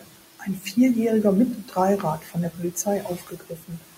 ein Vierjähriger mit Dreirad von der Polizei aufgegriffen.